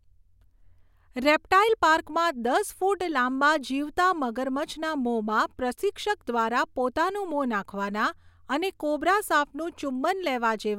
reptile પાર્કમાં દસ foot લાંબા જીવતા મગરમચ્છના મોંમાં પ્રશિક્ષક દ્વારા પોતાનું મોં નાખવાના અને કોબરા સાપનું ચુંબન લેવા જેવા